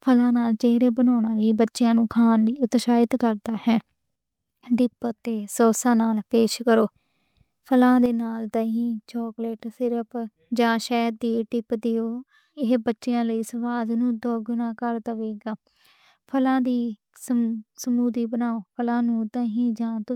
پھلاں نال چہرے بنا کے لگّی کھان نال بچیاں نوں کھان لئی اُتساہت کر دا ہے۔ بچیاں نوں کھان لئی اُتساہت کر دا ہے۔ ڈِپس تے سوس نال پیش کرو پھلاں نال دہی، چاکلیٹ سیرپ جاں شہد دا چھڑکاؤ سواد نوں دوگنا کر دیوے گا۔ پھلاں دی سموُتھی بناؤ۔ پھلاں نوں دہی